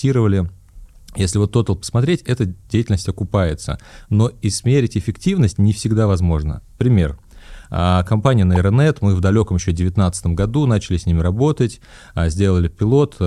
проинвестировали. Если вот тотал посмотреть, эта деятельность окупается. Но и смерить эффективность не всегда возможно. Пример. А, компания Нейронет, мы в далеком еще 2019 году начали с ними работать, а, сделали пилот.